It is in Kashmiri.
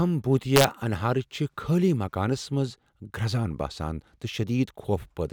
بوٗتیا انہراریہ چھِ خٲلی مكانس منز گرزان باسان ، تہ شدید خوف پٲدٕ